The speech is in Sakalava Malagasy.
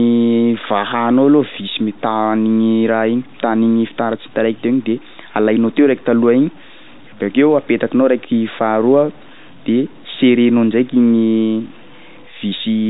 vahanao aloha visy mità an'igny raha igny, mità an'igny fitaratry taraiky teo igny de alainao teo raiky taloha igny bakeo apetakinao raiky faharoa de serrenao ndraiky igny visy